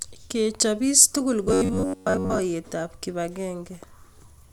Kechopis tugul koipu boiboiyet ak kipakenge